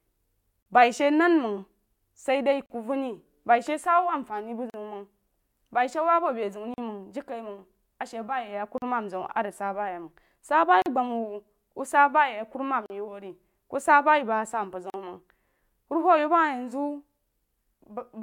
bai nan məng sah dah ku ven reh bai she sah wuh amfani bu zeun məng baí she wab wuh a beí zeun rí məng jirikaiməng a she baí a kurumam zəm a rig sah bah yeh məng sah bai gbah wuh, wuh sah baí a kurumam yeh wuh re ku sah baí bəng asah mpər zeun məng whur wuhou yeh ba hah nzəw dəng